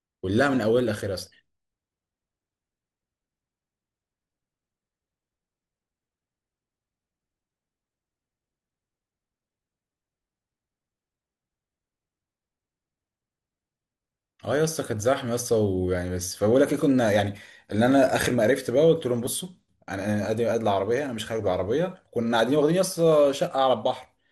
كلها من اولها لاخرها يا اسطى اه يا اسطى كانت زحمه يا اسطى ويعني بس فبقول لك ايه كنا يعني اللي انا اخر ما عرفت بقى قلت لهم بصوا انا انا قادر قاد العربيه انا مش خارج بالعربيه كنا قاعدين واخدين يا اسطى شقه على البحر